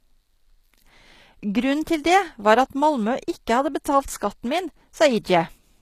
Grunnen til det var at Malmö ikke hadde betalt skatten min, sa Ijeh.